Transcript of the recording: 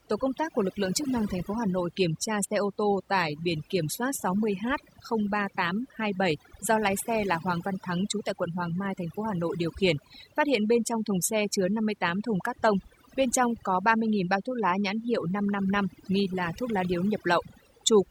Tổ công tác của lực lượng chức năng thành phố Hà Nội kiểm tra xe ô tô tải biển kiểm soát 60H03827 do lái xe là Hoàng Văn Thắng trú tại quận Hoàng Mai thành phố Hà Nội điều khiển, phát hiện bên trong thùng xe chứa 58 thùng cắt tông, Bên trong có 30.000 bao thuốc lá nhãn hiệu 555, nghi là thuốc lá điếu nhập lậu. Chủ